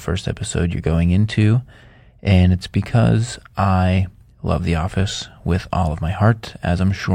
first episode you're going into and it's because I love The Office with all of my heart, as I'm sure